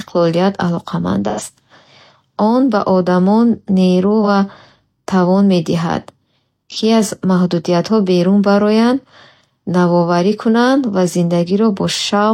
истиқлолият алоқаманд аст. Он ба одамон нерӯ ва тавон медиҳад, ки аз маҳдудиятҳо берун бароянд, навоварӣ кунанд ва зиндагиро бо шавқ